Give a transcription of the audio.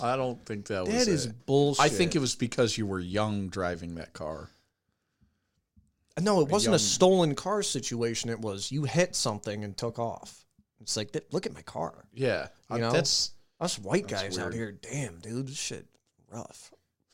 I don't think that, that was. That is it. bullshit. I think it was because you were young driving that car. No, it a wasn't young... a stolen car situation. It was you hit something and took off. It's like, look at my car. Yeah, you I, know? that's us white guys out here. Damn, dude, shit, rough.